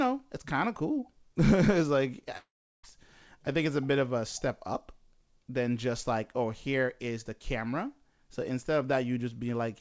know it's kind of cool. it's like it's, I think it's a bit of a step up than just like oh here is the camera. So instead of that, you just be like